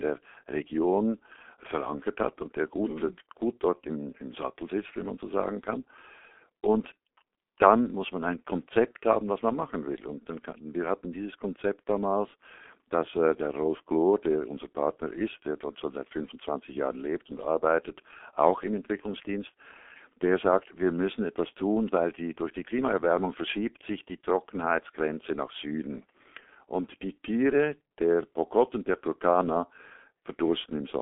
der Region verankert hat und der gut, mhm. gut dort im, im Sattel sitzt, wie man so sagen kann. Und dann muss man ein Konzept haben, was man machen will. Und dann, wir hatten dieses Konzept damals, dass äh, der Rolf Glor, der unser Partner ist, der dort schon seit 25 Jahren lebt und arbeitet, auch im Entwicklungsdienst, der sagt, wir müssen etwas tun, weil die, durch die Klimaerwärmung verschiebt sich die Trockenheitsgrenze nach Süden. Und die Tiere der Pokot und der Turkana verdursten im